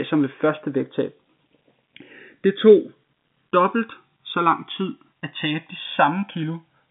som ved første vægttab. Det tog dobbelt så lang tid at tabe de samme kilo